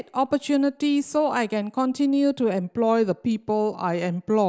opportunity so I can continue to employ the people I employ